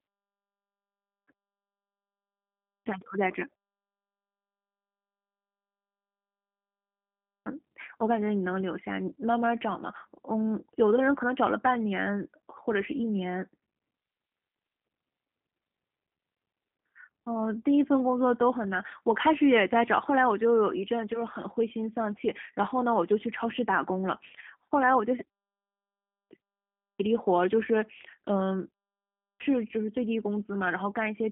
那想留在这儿？我感觉你能留下，你慢慢找嘛。嗯，有的人可能找了半年或者是一年，嗯，第一份工作都很难，我开始也在找，后来我就有一阵就是很灰心丧气，然后呢，我就去超市打工了，后来我就力活儿就是嗯，市就是最低工资嘛，然后干一些